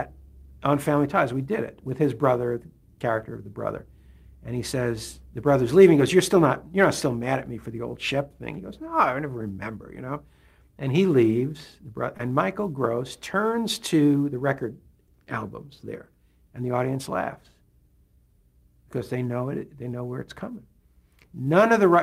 on Family Ties. We did it with his brother, the character of the brother. And he says, the brother's leaving, he goes, You're still not you're not still mad at me for the old Shep thing. He goes, No, I never remember, you know. And he leaves, and Michael Gross turns to the record albums there, and the audience laughs because they know it, they know where it's coming. None of the,